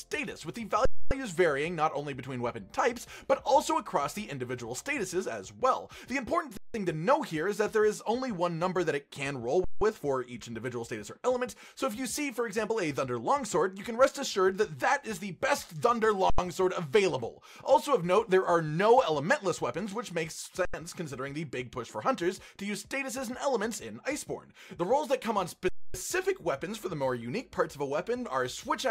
status, with the values varying not only between weapon types, but also across the individual statuses as well. The important thing to know here is that there is only one number that it can roll with for each individual status or element, so if you see, for example, a Thunder Longsword, you can rest assured that that is the best Thunder Longsword available. Also of note, there are no elementless weapons, which makes sense considering the big push for hunters to use statuses and elements in Iceborne. The rolls that come on specific weapons for the more unique parts of a weapon weapon, our Switch